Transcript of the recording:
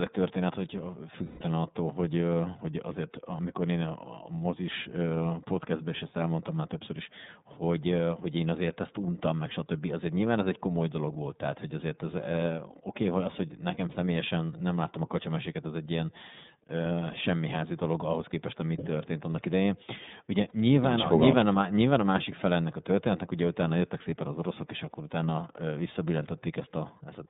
történet, hogy független attól, hogy, ö, hogy azért, amikor én a mozis ö, podcastben, is ezt elmondtam már többször is, hogy, ö, hogy én azért ezt untam, meg stb. Azért nyilván ez egy komoly dolog volt, tehát hogy azért ez, oké, okay, hogy az, hogy nekem személyesen nem láttam a kacsameséket, ez egy ilyen semmi házi dolog ahhoz képest, amit történt annak idején. Ugye nyilván, a, nyilván, a, nyilván a másik fele ennek a történetnek, ugye utána jöttek szépen az oroszok, és akkor utána visszabillentették ezt a, ezt a